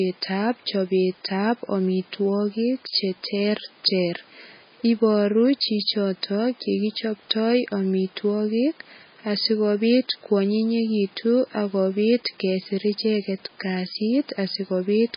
chobetab amitwogik che terter iboru chichoto yekichoptoi amitwogik asigopit kwanyinyegitu ak kopit kesir icheget kasit asigopit